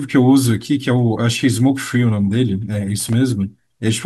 que eu uso aqui, que é o, acho que é Smoke Free o nome dele, é isso mesmo. É